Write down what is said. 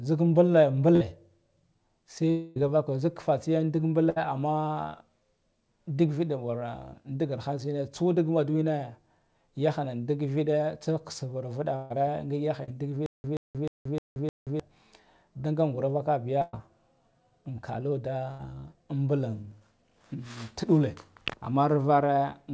zik mbule mbule sai vagho zik fatseya ndik nibule, amma ndik viɗige wura ndik tsawuran mbule duneh yakhya ndik viɗige tsekis wu viɗige ghara ghayahayan ndik viɗige nga ngagura ka vaka biya nkalo da imbule in tubule. Ammar vara